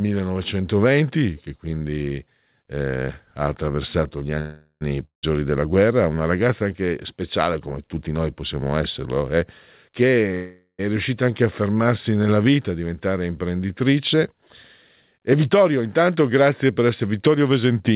1920 che quindi eh, ha attraversato gli anni peggiori della guerra, una ragazza anche speciale come tutti noi possiamo esserlo, eh, che è riuscita anche a fermarsi nella vita, a diventare imprenditrice. E Vittorio, intanto grazie per essere Vittorio Vesentini,